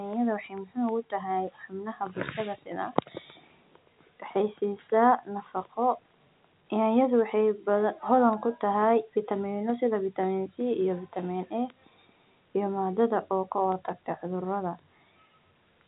nyanyada maxee muhiim utahay xubnaha bulshaada sitha waxee sisa nafaqo nyanyadhu waxee hodhan kutahay vitameno sitha vitamin C iyo vitamin A iyo madadha kahortagta cudhuraada,